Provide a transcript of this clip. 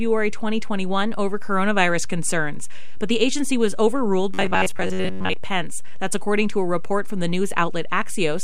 February 2021 over coronavirus concerns. But the agency was overruled by Vice President Mike Pence. That's according to a report from the news outlet Axios